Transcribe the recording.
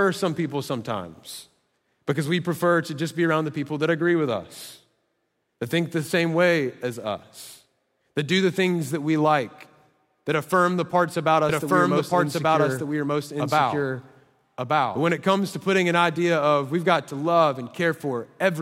some people sometimes because we prefer to just be around the people that agree with us, that think the same way as us, that do the things that we like, that affirm the parts about us that we are most insecure about. But when it comes to putting an idea of we've got to love and care for